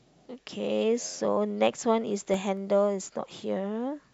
okay so next one is the handle is not here